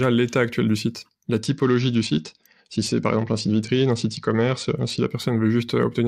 l'état actuel du site, la typologie du site. Si c'est par exemple un site vitrine, un site e-commerce, euh, si la personne veut juste obtenir